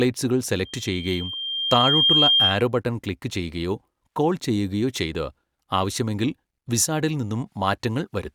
ടെംപ്ലേറ്റ്സുകൾ select ചെയ്യുകയും താഴോട്ടുളള arrow button click ചെയ്യുകയോ കോൾ ചെയ്യുകയോ ചെയ്ത് ആവശ്യമെങ്കിൽ വിസാർഡിൽ നിന്നും മാറ്റങ്ങൾ വരുത്താം.